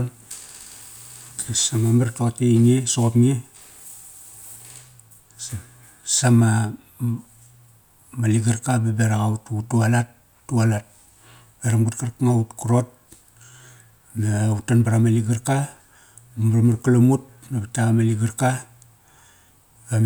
Utes ama mar toqote i ainge soqop nge sama me ligarka baberak aut. Ba ut tualat, tualat peram qar karkanga ut karot. Me utan barama ligarka. Marmar kalam ut navat yak ama ligarka va